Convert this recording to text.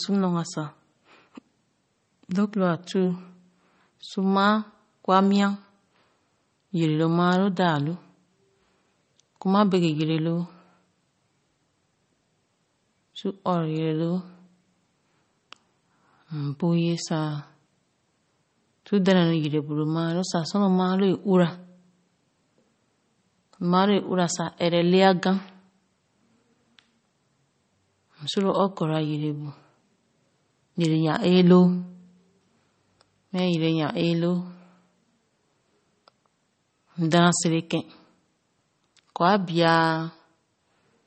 su lōg ga sa lōg lo a fuu su maa kwa mia yere lo a tuu su maa kwa mia yere lo maalo daa lu kum a bɛke yere loo su ɔɔrɔ yere loo m bui ye sa su de’dèn nu yere bu lo maa loo sa su lo maa loo ē uwra maa loo ē uwra sa ɛrɛ le aga m su lo okoro yere by yere yam-ɛe loo mɛ yere yan-ee loo m dana sere ke’n